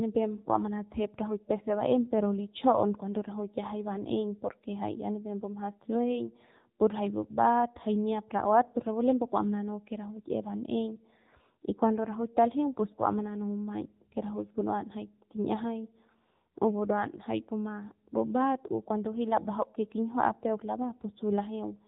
nipep kua manatsejep rajuik peuk se ba'em pero lichajaun cuando rajuik ya jay ba'eiñ porque ya jay nipep mbumjang sujueiñ pur jay buba'at jay niap ra'uat pus rapu lem kua mananut que rajuik es ban'eiñ y cuando rajuik taljeung pus kua mananu que buruan jay tin'iajay o buruan jay puma bubat o cuando jiuk labajauk que kinjia peuk lava pus juy lajeung